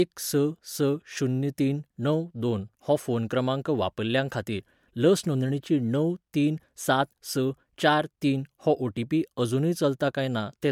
एक स स शुन्य तीन णव दोन हो फोन क्रमांक वापरतल्यांखातीर लस नोंदणेचो णव तीन सात स चार तीन हो ओ.टी.पी. अजूनय चलता काय ना तें